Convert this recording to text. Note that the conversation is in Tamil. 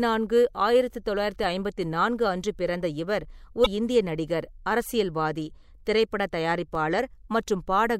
பதினான்கு, ஆயிரத்து தொள்ளாயிரத்து ஐம்பத்தி நான்கு அன்று பிறந்த இவர் இந்திய நடிகர், அரசியல்வாதி, திரைப்பட தயாரிப்பாளர் மற்றும் பாடகர்